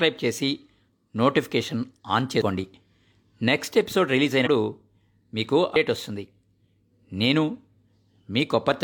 చేసి notification on చేసుకోండి next episode release అయినప్పుడు మీకు అప్డేట్ వస్తుంది నేను మీ కొప్పతి